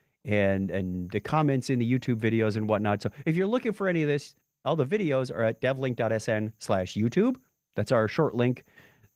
and and the comments in the YouTube videos and whatnot. So if you're looking for any of this, all the videos are at devlink.sn slash YouTube. That's our short link